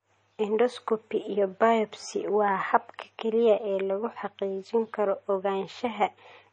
Endoscopy iyo biopsy waa habka kaliya ee lagu xaqiijin karo ogaanshaha